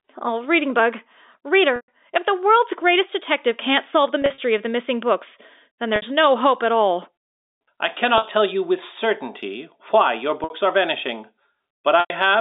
Oh, reading bug. Reader, if the world's greatest detective can't solve the mystery of the missing books, then there's no hope at all. I cannot tell you with certainty why your books are vanishing, but I have